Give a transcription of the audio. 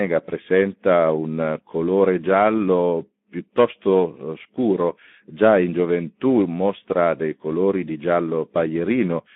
presenta un colore giallo piuttosto eh, scuro, già in gioventù mostra dei colori di giallo paglierino